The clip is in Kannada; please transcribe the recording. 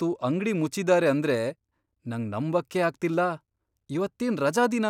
ಅಂಗ್ಡಿ ಮುಚ್ಚಿದಾರೆ ಅಂದ್ರೆ ನಂಗ್ ನಂಬಕ್ಕೇ ಅಗ್ತಿಲ್ಲ! ಇವತ್ತೇನ್ ರಜಾದಿನನೂ